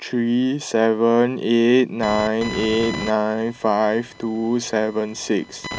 three seven eight nine eight nine five two seven six